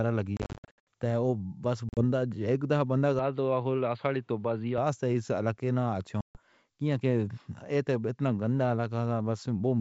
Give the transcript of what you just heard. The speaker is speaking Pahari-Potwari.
گارہ لگی ہے تے وہ بس بندہ اک دا بندہ گا دے تو آصالی تو بازیاست عاقبت نہ آجاؤ کیا کہ اے اتنا گندا علاقہ تھا۔ بس بہت